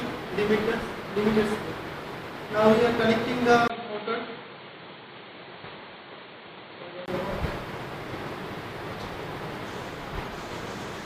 Now we are connecting the motors.